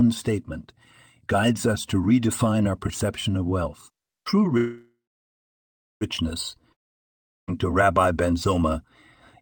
statement, guides us to redefine our perception of wealth. True richness, to Rabbi Ben Zoma,